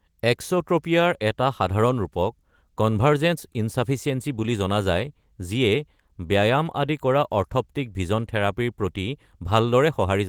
এক্স’ট্ৰপিয়াৰ এটা সাধাৰণ ৰূপক কনভাৰ্জেন্স ইনচাফিচিয়েন্সি বুলি জনা যায় যিয়ে ব্যাম আদি কৰা অৰ্থপ্টিক ভিজন থেৰাপীৰ প্ৰতি ভালদৰে সঁহাৰি